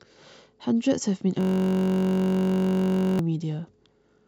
hundreds have been media